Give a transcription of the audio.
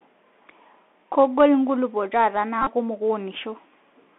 Kogol nkulupo taata naaku mukuunisho